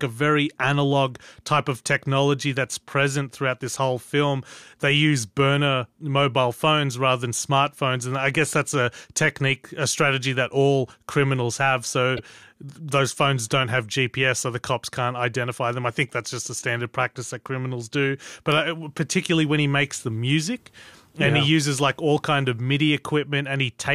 a very analog type of technology that's present throughout this whole film. They use burner mobile phones rather than smartphones. And I guess that's a technique, a strategy that all criminals have. So those phones don't have GPS, so the cops can't identify them. I think that's just a standard practice that criminals do. But I, uh, particularly when he makes the music, and yeah. he uses like all kind of MIDI equipment, and he tapes